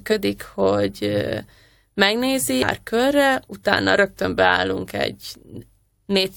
működik, hogy megnézi, pár körre, utána rögtön beállunk egy